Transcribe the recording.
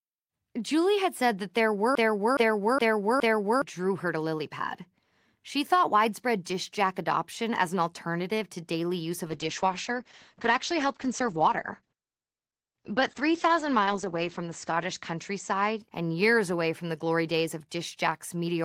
Julie had said that there were drew her to LilyPad. She thought widespread dish jack adoption as an alternative to daily use of a dishwasher could actually help conserve water. But 3,000 miles away from the Scottish countryside and years away from the glory days of Dish Jack's meteoric